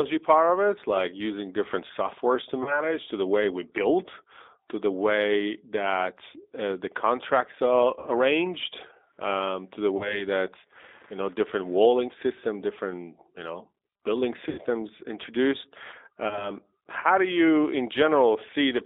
part of it, like using different softwares to manage, to the way we build, to the way that uh, the contracts are arranged, um, to the that, you know, different walling system, different, you know, building systems introduced. Um, how do you, in general, see the